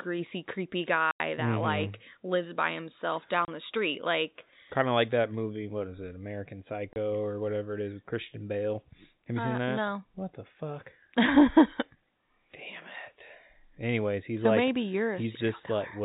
greasy, creepy guy that mm-hmm. like lives by himself down the street. Like kind of like that movie, what is it? American Psycho or whatever it is with Christian Bale. Have you uh, seen that? No. What the fuck? Anyways, he's so like maybe you're he's just killer. like,